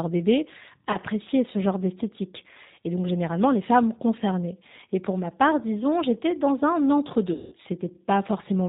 leur bébé, appréciaient ce genre d'esthétique. Et donc généralement les femmes concernées. Et pour ma part, disons, j'étais dans un entre-deux. C'était pas forcément